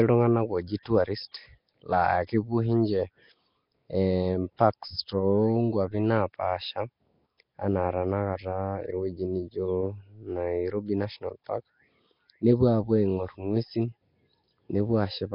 iltunganak ooji tourists ee mparks toonkuapi naapaasha enaa tanakata ewueji nijio Nairobi National park nepuo aapuo aing'orr nguesi nepuo